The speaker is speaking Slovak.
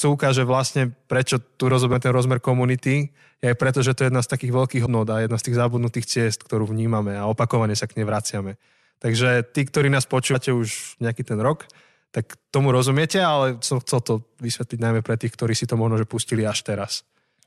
vsúka, že vlastne prečo tu rozoberáme ten rozmer komunity, je aj preto, že to je jedna z takých veľkých hodnot a jedna z tých zabudnutých ciest, ktorú vnímame a opakovane sa k nej vraciame. Takže tí, ktorí nás počúvate už nejaký ten rok, tak tomu rozumiete, ale som chcel to vysvetliť najmä pre tých, ktorí si to možno že pustili až teraz.